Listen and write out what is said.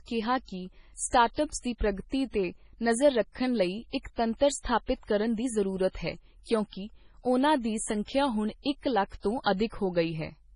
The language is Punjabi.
ਕਿਹਾ ਕਿ ਸਟਾਰਟ ਅਪੱਸ ਦੀ ਪ੍ਰਗਤੀ ਤੇ ਨਜ਼ਰ ਰੱਖਣ ਲਈ ਇੱਕ ਤੰਤਰ ਸਥਾਪਿਤ ਕਰਨ ਦੀ ਜ਼ਰੂਰਤ ਹੈ ਕਿਉਂਕਿ ਉਨ੍ਹਾਂ ਦੀ ਸੰਖਿਆ ਹੁਣ ਇੱਕ ਲੱਖ ਤੋਂ ਅਧਿਕ ਹੋ ਗਈ ਹੈ।